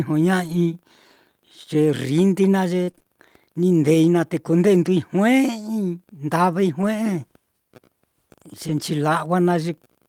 xijoña'ai, ye rrindi naá ye ni ndeei naá te kundeenduui jue'ei ndavai jue'e, ye nchila'wa naá ye